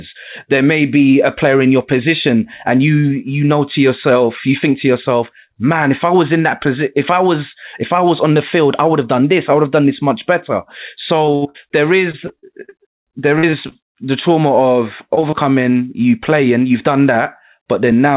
There may be a player in your position and you, you know to yourself, you think to yourself, man, if I was in that position, if I was, if I was on the field, I would have done this. I would have done this much better. So there is, there is the trauma of overcoming you playing, you've done that, but then now